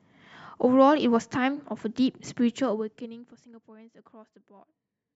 overall it was time of deep spiritual awakening for Singaporeans across the board